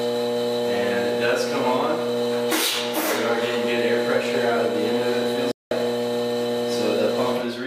And it does come on. We are getting good air pressure out of the end of it, it feels So the pump is